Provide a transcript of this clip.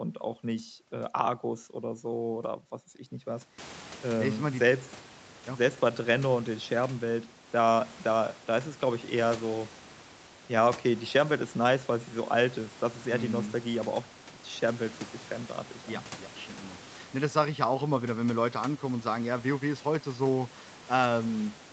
und auch nicht äh, Argus oder so oder was weiß ich nicht was. Ähm, ich mein, selbst, ja. selbst bei Drenno und den Scherbenwelt, da, da, da ist es, glaube ich, eher so, ja, okay, die Scherbenwelt ist nice, weil sie so alt ist. Das ist eher mhm. die Nostalgie, aber auch die Scherbenwelt fühlt sich fremdartig an. Ja, ja, schon immer. Ne, das sage ich ja auch immer wieder, wenn mir Leute ankommen und sagen, ja, WoW ist heute so, ähm,